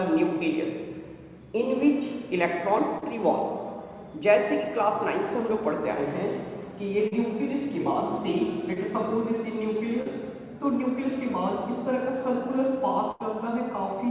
the nucleus in which electron revolve. जैसे कि class nine से हम लोग पढ़ते आए हैं कि ये न्यूक्लियस के बाद से let suppose this is nucleus तो न्यूक्लियस के बाद इस तरह का सर्कुलर पाथ करता है काफ़ी